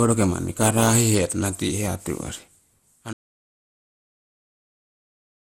roki manni karahihetnana ana